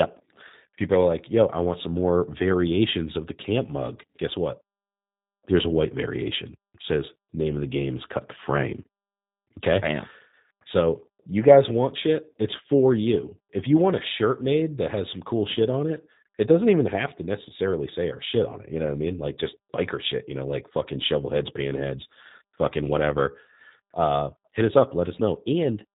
Yep people are like, yo, I want some more variations of the camp mug. Guess what? There's a white variation. It says name of the game is cut the frame. Okay. Bam. So you guys want shit? It's for you. If you want a shirt made that has some cool shit on it, it doesn't even have to necessarily say our shit on it. You know what I mean? Like just biker shit, you know, like fucking shovel heads, panheads, fucking whatever. Uh, hit us up, let us know. And